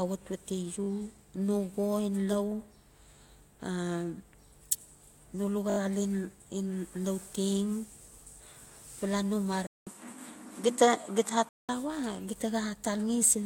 awatwati u, no xo in lau a no luxal in, in lauteng, bala no mareng. Gita, gita atalawa gita xa talxe sin